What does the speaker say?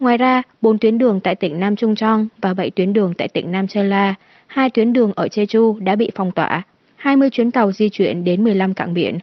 Ngoài ra, 4 tuyến đường tại tỉnh Nam Trung Trong và 7 tuyến đường tại tỉnh Nam Chơ La, 2 tuyến đường ở Jeju đã bị phong tỏa. 20 chuyến tàu di chuyển đến 15 cảng biển